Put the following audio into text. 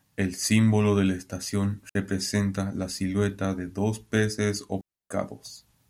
El símbolo de la estación representa la silueta de dos peces o pescados.